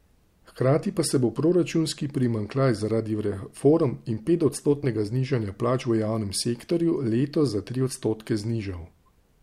Hkrati pa se bo proračunski primanjkljaj zaradi reform in petodstotnega znižanja plač v javnem sektorju letos za tri odstotke znižal.